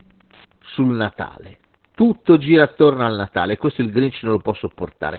sul Natale. Tutto gira attorno al Natale, questo il Grinch non lo può sopportare,